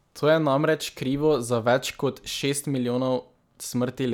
To je namreč krivo za več kot šest milijonov smrti